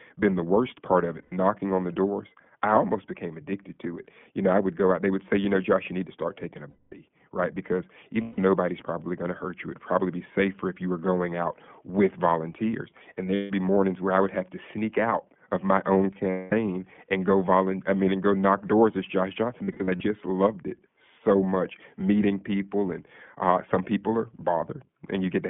been the worst part of it, knocking on the doors, I almost became addicted to it. You know, I would go out, they would say, you know, Josh, you need to start taking a buddy, right? Because even nobody's probably going to hurt you, it'd probably be safer if you were going out with volunteers. And there be mornings where I would have to sneak out of my own campaign and go volunteer, I mean, and go knock doors as Josh Johnson because I just loved it so much, meeting people. And uh, some people are bothered, and you get to